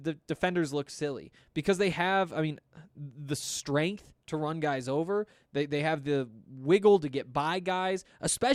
the defenders look silly because they have, I mean, the strength to run guys over. They, they have the wiggle to get by guys, especially